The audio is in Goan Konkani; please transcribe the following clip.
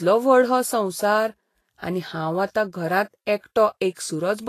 व्हड हो संवसार आनी हांव आतां घरांत एकटो एकसुरोच